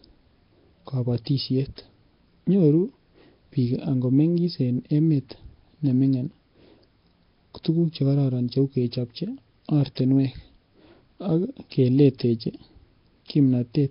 kabatisiet nyoru bik ango mengis en emet nemingin tuguk Che kororon cheu kechopchi ortinwek ak keletechi kimnatet